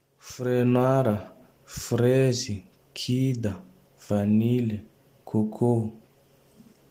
Frainoara, fraizy, kida, vanily, coco.